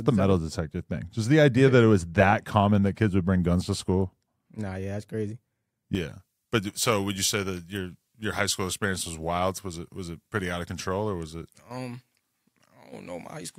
the metal detector thing. Just the idea yeah. that it was that common that kids would bring guns to school. Nah, yeah, that's crazy. Yeah, but so would you say that your your high school experience was wild? Was it was it pretty out of control, or was it? Um, I don't know. My high school